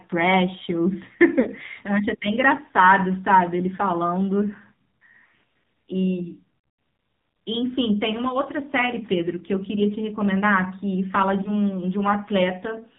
Precious. Eu acho até engraçado, sabe? Ele falando. E, enfim, tem uma outra série, Pedro, que eu queria te recomendar, que fala de um, de um atleta